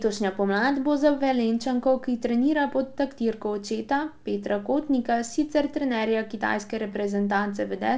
Letošnja pomlad bo za Velenjčanko, ki trenira pod taktirko očeta, Petra Kotnika, sicer trenerja kitajske reprezentance v